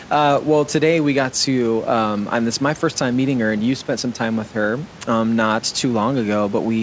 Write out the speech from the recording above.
Uh, well, today we got to, um, I'm, this is my first time meeting her, and you spent some time with her um, not too long ago, but we